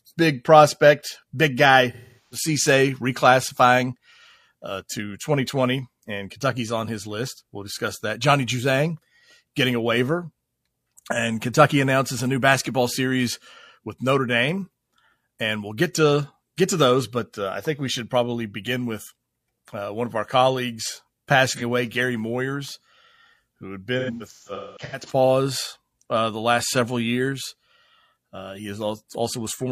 big prospect, big guy, Cisse reclassifying uh, to 2020, and Kentucky's on his list. We'll discuss that. Johnny Juzang getting a waiver, and Kentucky announces a new basketball series with Notre Dame. And we'll get to get to those, but uh, I think we should probably begin with uh, one of our colleagues passing away, Gary Moyers, who had been with uh, the Cats' Pause uh, the last several years. Uh, he is also was former